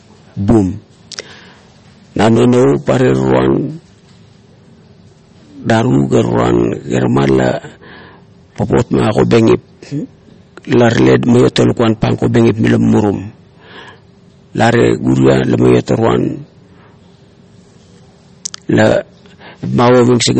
bu-bum. Na non navup are toroan daru ga toroan kerema la paot ma kobengip la tale maiot to lakuan pang, kobengip mila mumurum la are guria la iot toroan la magoieng